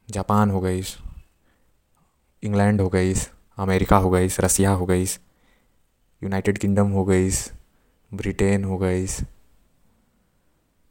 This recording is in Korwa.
जापान हो गइस इंग्लैड हो गइस रूस हो गइस अमेरिका हो गइस ब्रिटेन हो गइस।